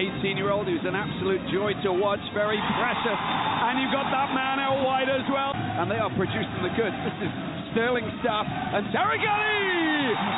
18-year-old, who's an absolute joy to watch, very precious. And you've got that man out wide as well. And they are producing the goods. This is sterling stuff. And Terigani!